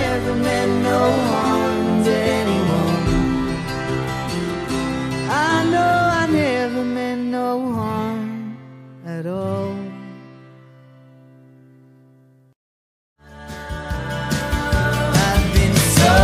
that song.